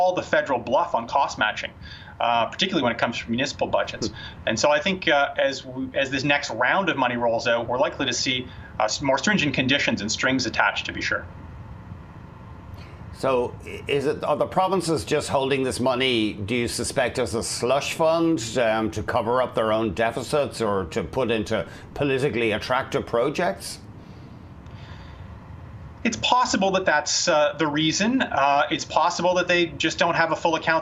the federal bluff on cost matching. Uh, particularly when it comes to municipal budgets. Hmm. And so I think uh, as we, as this next round of money rolls out, we're likely to see uh, more stringent conditions and strings attached, to be sure. So, is it are the provinces just holding this money? Do you suspect as a slush fund um, to cover up their own deficits or to put into politically attractive projects? it's possible that that's uh, the reason. Uh, it's possible that they just don't have a full accounting